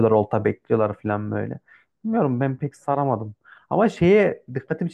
olta bekliyorlar falan böyle. Bilmiyorum ben pek saramadım. Ama şeye dikkatimi